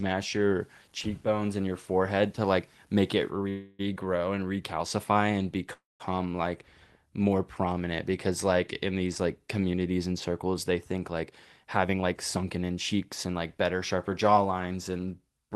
smash your cheekbones and your forehead to like make it regrow and recalcify and become like more prominent because like in these like communities and circles they think like having like sunken in cheeks and like better sharper jaw lines and